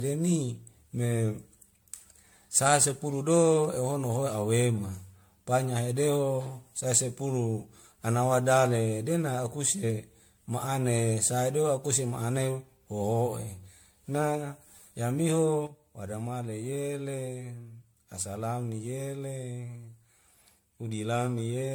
nyahedeini me sasepulu do ehono howe' awema panya hadeu sae sepulu ana wada le dena akuse ma'ane sadewa akuse ma'anew hoho'e na yamiho wadama leyele asalauni yele hudilau miyele